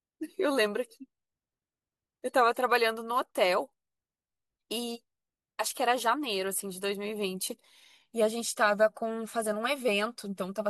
Eu lembro que eu tava trabalhando no hotel. acho que era janeiro, assim, de 2020. E vinte. E a gente tava com, fazendo um evento, então tava